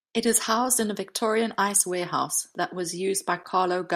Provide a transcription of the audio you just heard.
It is housed in a Victorian ice warehouse that was used by Carlo